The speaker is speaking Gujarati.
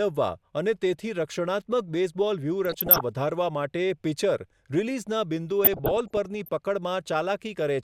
મેળવવા, અને તેથી રક્ષણાત્મક બેઝબોલ વ્યૂહરચના વધારવા માટે, પિચર રીલીઝના બિંદુએ બોલ પરની પકડમાં ચાલાકી કરે